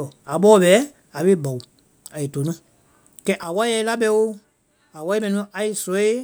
lɔ, a bɔɔ bɛ a bee bao ai tonu. Kɛ a waiɛ lá bɛ oo, a wai mɛnu ai i sɔe